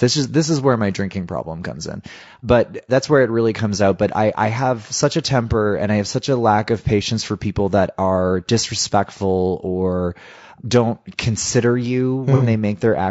This is this is where my drinking problem comes in. But that's where it really comes out. But I, I have such a temper and I have such a lack of patience for people that are disrespectful or don't consider you mm-hmm. when they make their